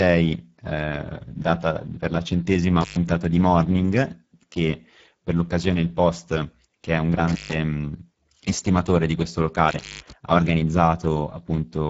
6, eh, data per la centesima puntata di Morning, che per l'occasione il Post, che è un grande mh, mm, estimatore di questo locale, ha organizzato appunto